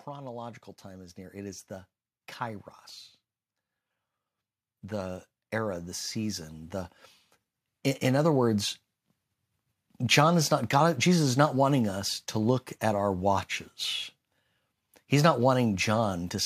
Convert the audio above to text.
chronological time is near, it is the kairos, the era, the season, the in, other words, John is not God. Jesus is not wanting us to look at our watches. He's not wanting John to